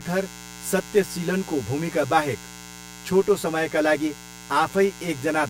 सत्यसिलनको भूमिकाबाहेक छोटो समयका लागि आफै एकजना